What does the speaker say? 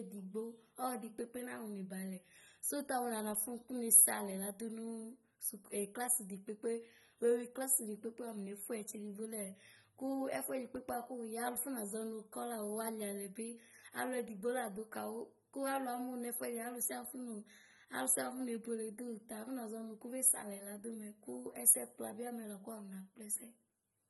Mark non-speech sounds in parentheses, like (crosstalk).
iluedigno ɔlɔdipkekpe nawini balɛ suta unanafy nukune sealɛ ladu nuu suk (hesitation) klass dɩ kpekpe wewi klass di kpekpe wuafonefue etsedigbo laɛ; kuu ɛƒuɛdikpekpe kuu ya afɔnaʒɔ nukɔlawu waliabi, alɔdigboladu kawu ku aluamu nɛƒuɛdi alusiaƒunu – alusialu ƒunebuele duωu tafɔnaʒɔ nu kufese alɛla ɖumɛ, kuu ɛsɛ kpla biamɛla kuwuafyna kplɛsɛ.